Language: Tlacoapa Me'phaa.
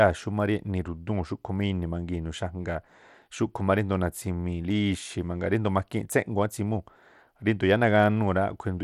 xúmá eꞌni ru̱dúu̱n xúꞌkhu̱ má ini̱ mangii̱n nuxangaa̱, xúꞌkhu̱ má ríndoo̱ natsimi̱lí ixi̱ mangaa, ríndoo̱ makii̱n tséꞌnguu̱n átsimúu̱, rído̱o yáá naganuu̱ rá, aꞌkhui̱